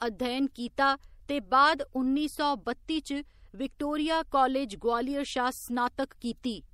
अध्ययन कीता ते बाद उन्नी सौ बत्ती च विक्टोरिया कालज, ग्वालियर शा स्नातक कीती।